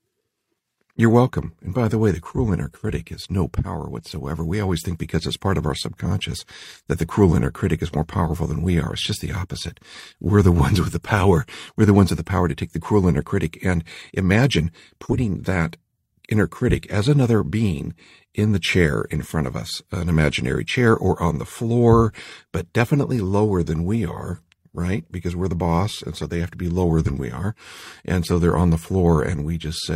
You're welcome. And by the way, the cruel inner critic has no power whatsoever. We always think because it's part of our subconscious that the cruel inner critic is more powerful than we are. It's just the opposite. We're the ones with the power. We're the ones with the power to take the cruel inner critic and imagine putting that inner critic as another being in the chair in front of us, an imaginary chair or on the floor, but definitely lower than we are right? Because we're the boss. And so they have to be lower than we are. And so they're on the floor and we just say,